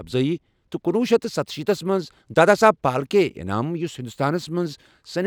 افضٲیی تہٕ کنوُہ شیٚتھ ستشیٖتس منٛز دادا صاحب پھالکے انعام، یُس ہندوستانس منٛز